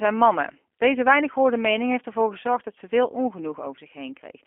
zijn mannen. Deze weinig gehoorde mening heeft ervoor gezorgd dat ze veel ongenoeg over zich heen kreeg